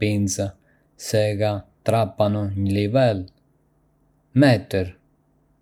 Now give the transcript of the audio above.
pincë, sägë, perforator, nivel, metër dhe